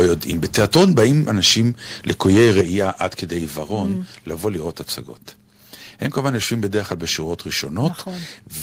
יודעים. בתיאטרון באים אנשים לקויי ראייה עד כדי עיוורון, mm. לבוא לראות הצגות. הם כמובן יושבים בדרך כלל בשורות ראשונות. נכון.